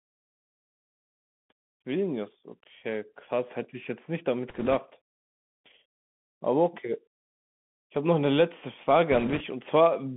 Vilnius, okay, krass, hätte ich jetzt nicht damit gedacht. Aber okay. Ich habe noch eine letzte Frage an dich und zwar,